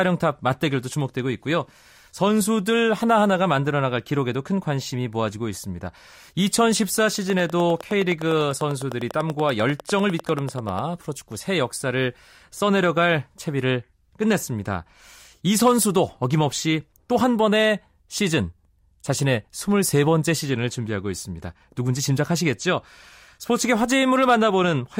사령탑 맞대결도 주목되고 있고요. 선수들 하나하나가 만들어 나갈 기록에도 큰 관심이 모아지고 있습니다. 2014 시즌에도 K리그 선수들이 땀과 열정을 밑거름 삼아 프로축구 새 역사를 써내려갈 채비를 끝냈습니다. 이 선수도 어김없이 또 한 번의 시즌, 자신의 23번째 시즌을 준비하고 있습니다. 누군지 짐작하시겠죠? 스포츠계 화제 인물을 만나보는